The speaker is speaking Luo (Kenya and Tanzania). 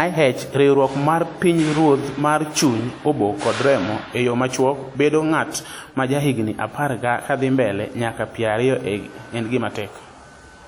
Riwruok mar Pinyruoth mar Chuny, Obo, kod Remo. E yo machuok: Bedo ng�at ma jahigni apar kadhi mbele nyaka prario en gima tek..